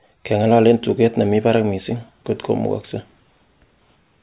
keng'alal en tuget nemi barak missing ng'ot komugakseg